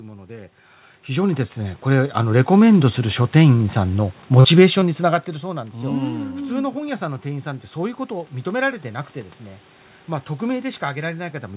もので非常にですねこれあのレコメンドする書店員さんのモチベーションにつながってるそうなんですよ。普通の本屋さんの店員さんってそういうことを認められてなくてですねまあ、匿名でしか挙げられない方も